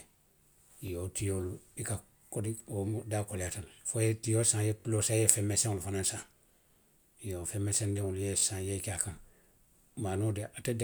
Iyoo, tiyoo i ka kodi, wo daa koleyaata le. Fo i ye tuloo saŋ, i ye tiyoo saŋ, i ye feŋ meseŋolu fanaŋ saŋ, i yoo feŋ meseŋ diŋolu i ye i saŋ i ye i ke a kaŋ. Maanoo de, ate